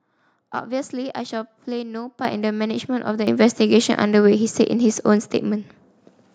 obviously I shall play no part in the management of the investigation under way he said in his own statement